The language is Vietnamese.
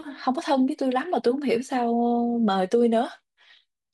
không có thân với tôi lắm mà tôi không hiểu sao mời tôi nữa